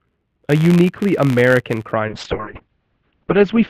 a uniquely American crime story. But as we